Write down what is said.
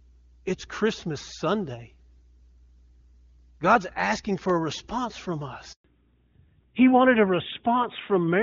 It's Christmas Sunday. God's asking for a response from us. He wanted a response from